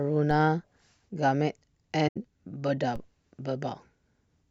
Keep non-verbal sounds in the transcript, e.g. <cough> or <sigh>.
Aruna Gurmeet and <unintelligible> Birbal